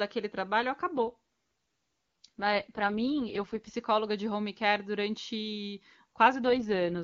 daquele trabalho acabou. Né? Para mim, eu fui psicóloga de home care durante quase dois anos.